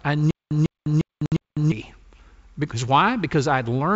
I knew be. Because why? Because I'd learned